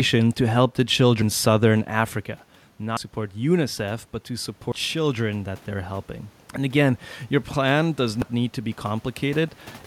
to help the children in southern Africa, not support UNICEF, but to support children that they're helping. And again, your plan does not need to be complicated.